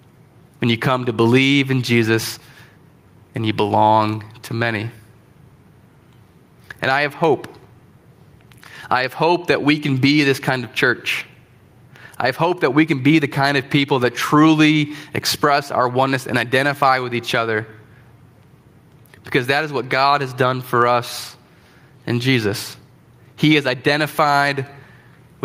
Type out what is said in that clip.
when you come to believe in Jesus and you belong to many. And I have hope. I have hope that we can be this kind of church I have hope that we can be the kind of people that truly express our oneness and identify with each other because that is what God has done for us in Jesus. He is identified